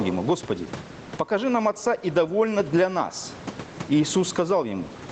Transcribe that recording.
ему, «Господи, покажи нам Отца и довольно для нас». И Иисус сказал ему,